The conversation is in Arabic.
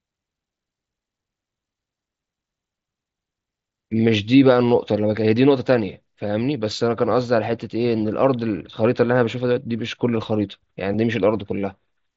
مش دي بقى النقطة اللي بك... هي دي نقطة تانية فاهمني بس أنا كان قصدي على حتة إيه إن الأرض الخريطة اللي أنا بشوفها دلوقتي دي مش كل الخريطة يعني دي مش الأرض كلها